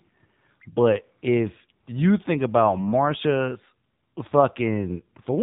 but if you think about Marsha's fucking for